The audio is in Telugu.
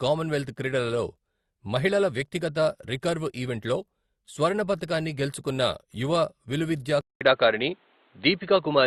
కామన్వెల్త్ క్రీడలలో మహిళల వ్యక్తిగత రికర్వ్ ఈవెంట్లో స్వర్ణ పతకాన్ని గెలుచుకున్న యువ విలువిద్యా క్రీడాకారిణి, దీపికా కుమారి